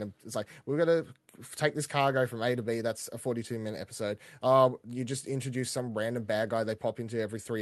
It's like we're gonna take this cargo from A to B. That's a forty-two minute episode. Uh, you just introduce some random bad guy they pop into every three